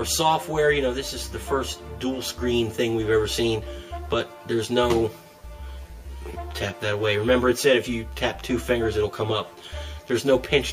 software. You know, this is the first dual screen thing we've ever seen, but there's no tap that away. Remember, it said if you tap two fingers, it'll come up. There's no pinch